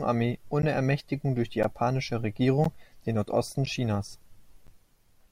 ohne Ermächtigung durch die japanische Regierung den Nordosten Chinas.